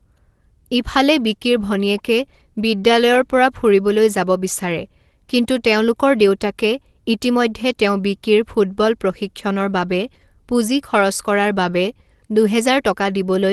ইফালে বিকিৰ ভনীয়েকে বিদ্যালয়ৰ পৰা ফুৰিবলৈ যাব বিচাৰে কিন্তু তেওঁলোকৰ দেউতাকে ইতিমধ্যে তেওঁ বিকিৰ ফুটবল প্ৰশিক্ষণৰ বাবে পুঁজি খৰচ কৰাৰ বাবে দুহেজাৰ টকা দিবলৈ